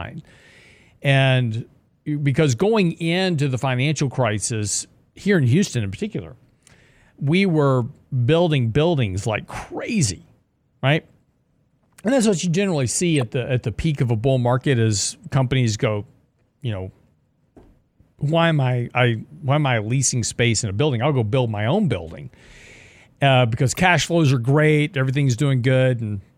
and because going into the financial crisis here in Houston in particular we were building buildings like crazy right and that's what you generally see at the at the peak of a bull market as companies go you know why am I, I why am I leasing space in a building? I'll go build my own building uh, because cash flows are great, everything's doing good, and